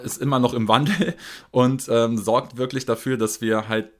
ist immer noch im Wandel und ähm, sorgt wirklich dafür, dass wir halt